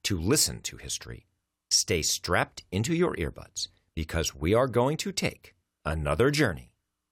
to listen to history, stay strapped into your earbuds because we are going to take another journey